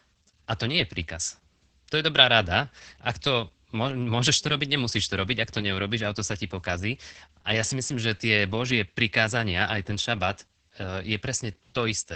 A to nie je príkaz. To je dobrá rada. Ak to môžeš to robiť, nemusíš to robiť, ak to neurobiš, auto sa ti pokazí. A ja si myslím, že tie Božie prikázania, aj ten šabat, Eh, je presne to isté,